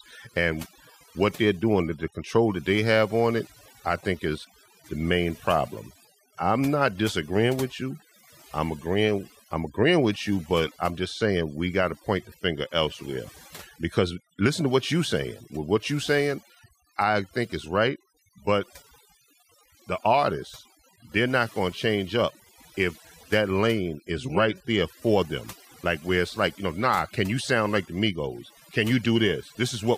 And what they're doing, the, the control that they have on it, I think is the main problem. I'm not disagreeing with you. I'm agreeing I'm agreeing with you, but I'm just saying we gotta point the finger elsewhere. Because listen to what you are saying. With what you are saying, I think is right, but the artists, they're not going to change up if that lane is mm-hmm. right there for them. Like where it's like, you know, nah, can you sound like the Migos? Can you do this? This is what